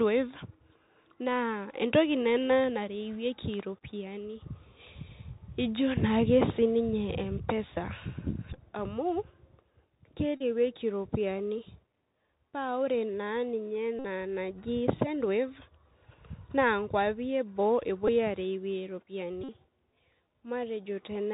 sendwave naa entoki naa ena narewieki iropiani ijo naake sininye mpesa amu kerewieki iropiani paa ore naa ninye ena naji sendwave naa nkuapi eboo epuoi arewie iropiani matejo tenaa